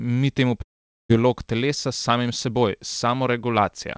mi temu dialog telesa s samim seboj, samoregulacija.